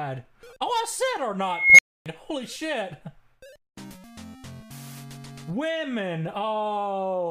Oh, I said are not Holy shit. Women. Oh,